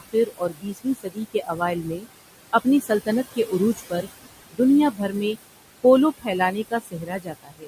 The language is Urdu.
آخر اور بیسویں صدی کے اوائل میں اپنی سلطنت کے عروج پر دنیا بھر میں پولو پھیلانے کا سہرا جاتا ہے۔